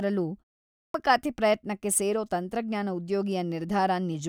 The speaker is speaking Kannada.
ತರಲು ನೇಮಕಾತಿ ಪ್ರಯತ್ನಕ್ಕೆ ಸೇರೋ ತಂತ್ರಜ್ಞಾನ ಉದ್ಯೋಗಿಯ ನಿರ್ಧಾರನ್